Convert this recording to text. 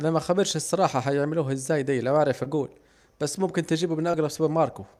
انا مخبرش الصراحة هيعملوا ازاي ده، بس ممكن تجيبه من اجرب سوبر ماركو